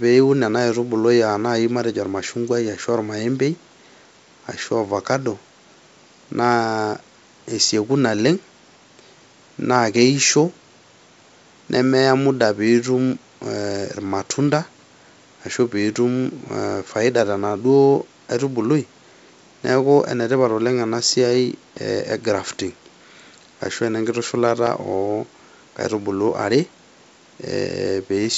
pee iun ena aitubului matejo ormashungwai ashu ormaembei, ashu ovacado naa esieku naleng' naake eisho nemeya muda piitum ee ir matunda ashu piitum faida tenaduo aitubului. Neeku ene tipat oleng' ena siai e grafting ashu ene nkishulata o nkaitubulu are ee pee